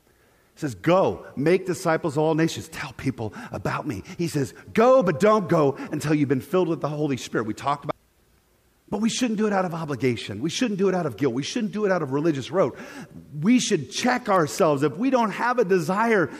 He says, Go, make disciples of all nations, tell people about me. He says, Go, but don't go until you've been filled with the Holy Spirit. We talked about But we shouldn't do it out of obligation. We shouldn't do it out of guilt. We shouldn't do it out of religious rote. We should check ourselves. If we don't have a desire